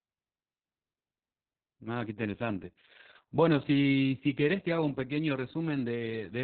Ah, qué interesante. Bueno, si, si querés te hago un pequeño resumen de, de